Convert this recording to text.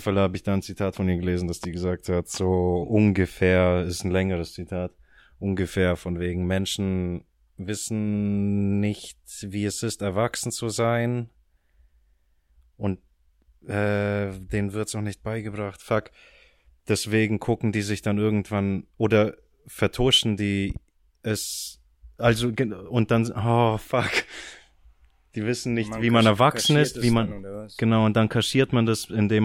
Fall habe ich da ein Zitat von ihr gelesen, dass die gesagt hat, so ungefähr, ist ein längeres Zitat, ungefähr von wegen Menschen wissen nicht, wie es ist, erwachsen zu sein und äh, denen wird's auch nicht beigebracht. Fuck. Deswegen gucken die sich dann irgendwann oder vertuschen die es also, und dann, oh fuck. Die wissen nicht, man wie man erwachsen ist, wie man. genau, und dann kaschiert man das, indem